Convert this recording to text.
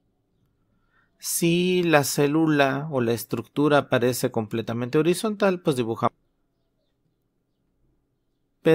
si la célula o la estructura parece completamente horizontal, pues dibujamos